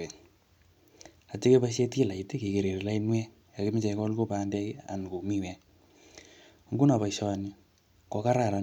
keny, atya keboisie tilait kekekeri lainwek yo kimeche kegol ku bandek anan kou miwek. Nguno boisoni, ko kararan